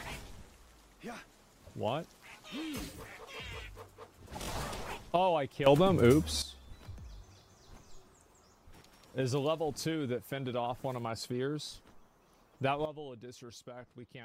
Yeah. What? Oh, I killed them? Oops. There's a level 2 that fended off one of my spheres. That level of disrespect we can't